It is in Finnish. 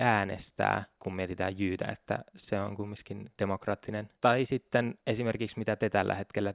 äänestää, kun mietitään jyytä, että se on kumminkin demokraattinen. Tai sitten esimerkiksi mitä te tällä hetkellä